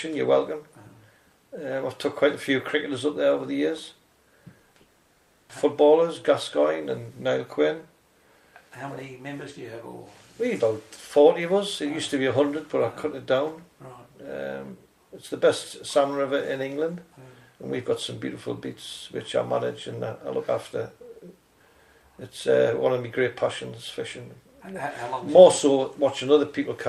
you're welcome. Um, I've took quite a few cricketers up there over the years. footballers, Gascoigne and Niall Quinn. How many members do you have? All? we about 40 of us. It used to be 100, but I cut it down. Um, it's the best salmon river in England. And we've got some beautiful beats which I manage and I look after. It's uh, one of my great passions, fishing. And how long More so watching other people catch